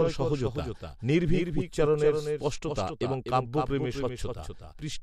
বিস্ময়কর সহজতা, নির্ভীক উচ্চারণের স্পষ্টতা এবং কাব্যপ্রেমের স্বচ্ছতা